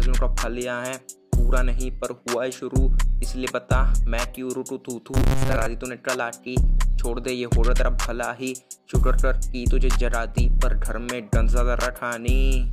जजलों का फल यहाँ है पूरा नहीं पर हुआ है शुरू इसलिए बता मैं क्यों रुटू तू थू राजी तूने कला की छोड़ दे ये हो रहा तेरा भला ही शुक्र कर की तुझे जरा दी पर घर में डंसा रखा नहीं